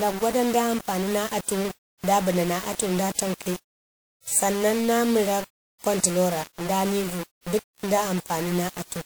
mərrak gwadanu nda ampani naa atu ii tamke sannan naa mərrak Controller nda ni du dək nda ampani naa atu